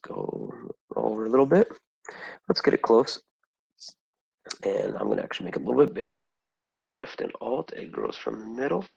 go over a little bit. Let's get it close. And I'm gonna actually make it a little bit shift and alt. It grows from the middle